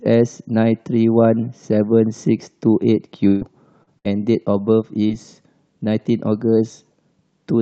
S nine three one seven six two Eight Q and date of birth is nineteen August two